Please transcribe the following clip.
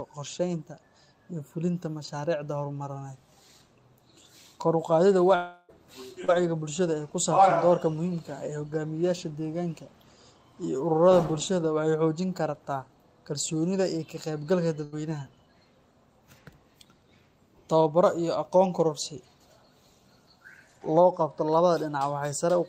qorsheynta iyo fulinta mashaariicda horumarineed. Kor u qaadidda wacyiga bulshada ee ku saabsan doorka muhiimka ah ee hoggaamiyeyaasha deegaanka iyo ururrada bulshada waxay xoojin kartaa kalsoonida iyo ka-qaybgalka dadweynaha. Tababarro iyo aqoon kororsi loo qabto labada dhinac waxay sare u